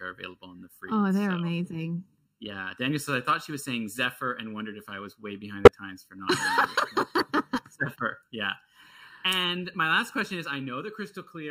are available on the free. Oh, they're so, amazing. Yeah, Daniel said I thought she was saying Zephyr and wondered if I was way behind the times for not Zephyr. Yeah. And my last question is I know that Crystal Clear